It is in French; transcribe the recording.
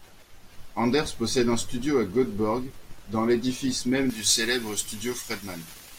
Anders possède un studio, à Göteborg, dans l'édifice même du célèbre studio Fredman.